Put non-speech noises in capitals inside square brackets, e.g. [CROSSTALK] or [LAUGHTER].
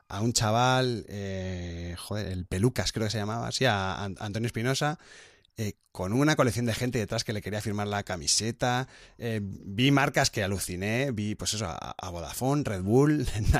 a un chaval, joder, el Pelucas creo que se llamaba, sí, a, a Antonio Espinosa, con una colección de gente detrás que le quería firmar la camiseta. Eh, vi marcas que aluciné, vi pues eso, a, Vodafone, Red Bull, [LAUGHS]